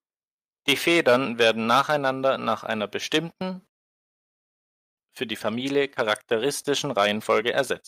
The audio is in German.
Die Federn werden nacheinander nach einer bestimmten, für die Familie charakteristischen Reihenfolge ersetzt.